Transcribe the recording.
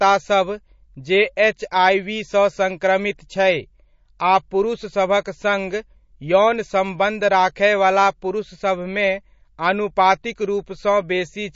जे एचआइवी सँ सँक्रमित छै, आ पुरुषसभक सङ्ग यौन सम्बन्ध राखयवला पुरुषसभमे आनुपातिक रूपसँ बेसी